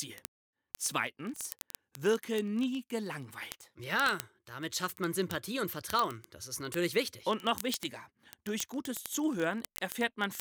Ziel. Zweitens, wirke nie gelangweilt. Ja, damit schafft man Sympathie und Vertrauen. Das ist natürlich wichtig. Und noch wichtiger, durch gutes Zuhören erfährt man